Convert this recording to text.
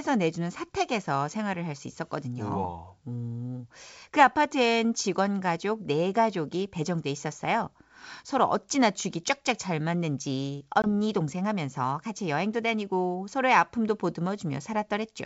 내주는 사택에서 생활을 할 수 있었거든요. 음, 그 아파트엔 직원 가족 네 가족이 배정돼 있었어요. 서로 어찌나 죽이 쫙쫙 잘 맞는지 언니 동생 하면서 같이 여행도 다니고 서로의 아픔도 보듬어주며 살았더랬죠.